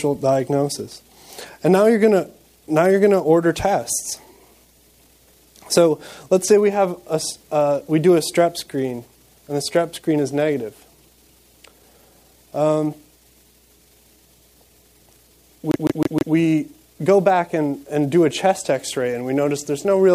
diagnosis. And now you're gonna now you're gonna order tests. So let's say we have a uh, we do a strep screen, and the strep screen is negative. Um, we go back and, and do a chest x-ray and we notice there's no real